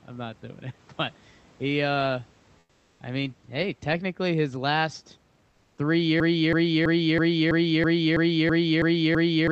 I'm not doing it. But he, uh, I mean, hey, technically his last three years